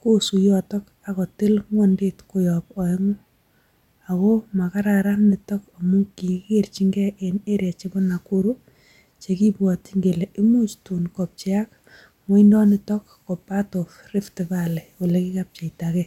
kosuu yoton ak kotil ng'wonydet koyob oeng'u. Ago makaran nito amun kigikerenge en area chebo Nakuru chekibwotyin kole imuch tun kopcheak ngwonyndonito ko part of Riftvalley ole kigapyechtage